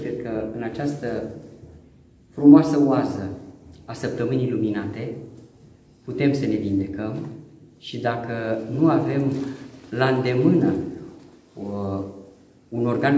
cred că în această frumoasă oază a săptămânii luminate putem să ne vindecăm și dacă nu avem la îndemână un organ